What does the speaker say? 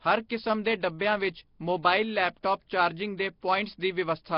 ਹਰ ਕਿਸਮ ਦੇ ਡੱਬਿਆਂ ਵਿੱਚ ਮੋਬਾਈਲ ਲੈਪਟੌਪ ਚਾਰਜਿੰਗ ਦੇ ਪੁਆੰਟਿਸ ਦੀ ਵਿਵਸਥਾ।